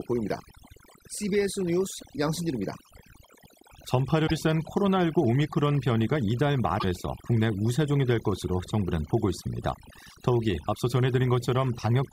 보입니다. CBS 뉴스 양승진입니다 전파력이 센 코로나19 오미크론 변이가 이달 말을 전후해서 국내 우세종이 될 것으로 정부는 보고 있습니다. 더욱이 앞서 전해드린 것처럼 방역패스